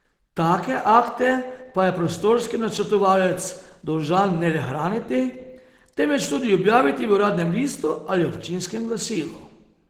Take akte pa je prostorski načrtovalec dolžan ne le hraniti, temveč tudi objaviti v uradnem listu ali občinskem glasilu.